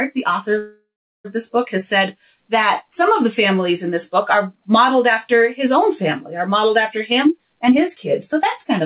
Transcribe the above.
the author of this book, has said that some of the families in this book are modeled after his own family, are modeled after him and his kids. So that's kind